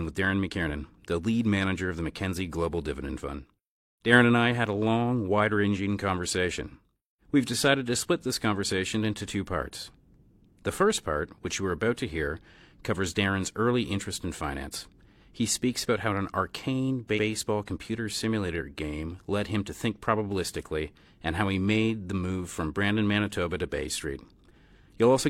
with Darren McKiernan, the lead manager of the Mackenzie Global Dividend Fund. Darren and I had a long, wide ranging conversation. We've decided to split this conversation into two parts. The first part, which you are about to hear, covers Darren's early interest in finance. He speaks about how an arcane baseball computer simulator game led him to think probabilistically and how he made the move from Brandon, Manitoba to Bay Street. You'll also